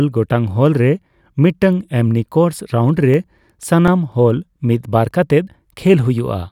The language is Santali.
ᱜᱚᱴᱟᱝ ᱦᱳᱞ ᱨᱮ ᱢᱤᱫᱴᱟᱝ ᱮᱢᱱᱤ ᱠᱳᱨᱥ ᱨᱟᱣᱩᱱᱰ ᱨᱮ ᱥᱟᱱᱟᱢ ᱦᱳᱞ ᱢᱤᱫᱵᱟᱨ ᱠᱟᱛᱮᱜ ᱠᱷᱮᱞ ᱦᱩᱭᱩᱜᱼᱟ ᱾